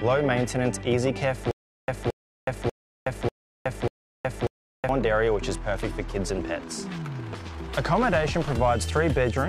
low maintenance easy care flooring, lawned area which is perfect for kids and pets. Accommodation provides three bedrooms,